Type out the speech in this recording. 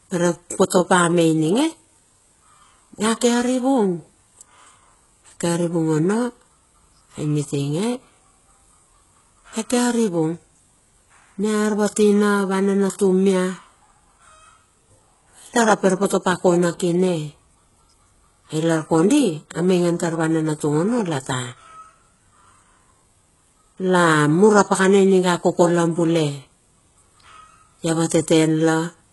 Perepote pa ame ninge, mia ke arivung, mia ke arivung ono ai mitinge. mia ke arivung. mia arvatina, ava nanatu mia. lar a poropote pa akona kine. ailar kondi. amaingan taur ava nanatung ono lata. La mur apakana ininge koke la bule ia vateten la.